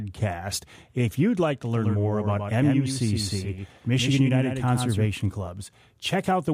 podcast. If you'd like to learn more about MUCC, Michigan United Conservation Clubs, check out the